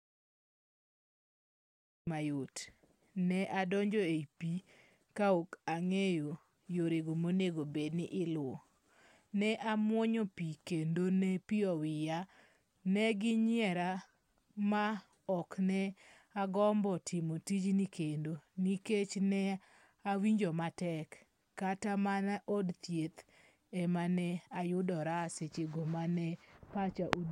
gima yot. Ne adonjo ei pi kaok ang'eyo yorego monegobedni iluwo. Ne amwonyo pi kendo ne pi owiya, ne ginyiera ma ok ne agombo timo tijni kendo nikech ne awinjo matek. Kata mana od thieth emane ayudora sechego mane pacha